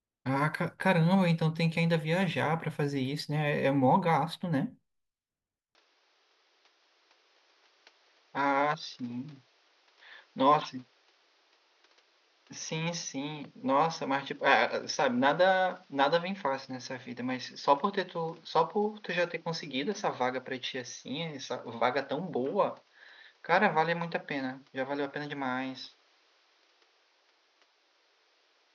Ah, ca- caramba, então tem que ainda viajar pra fazer isso, né? É é mó gasto, né? Ah, sim. Nossa, sim, sim. Nossa, mas tipo, ah, sabe, nada, nada vem fácil nessa vida, mas só por ter tu, só por tu já ter conseguido essa vaga pra ti assim, essa vaga tão boa. Cara, vale muito a pena. Já valeu a pena demais.